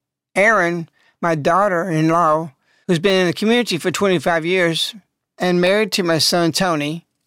Erin, my daughter in law, who's been in the community for 25 years and married to my son Tony,